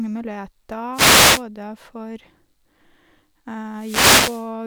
muligheter, både for jobb og